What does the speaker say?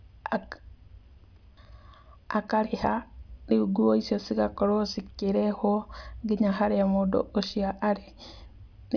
aka akarĩha, rĩũ ngũo icio cigakorwo ikĩrehwo nginya harĩa mũndũ ũcio arĩ. Nĩ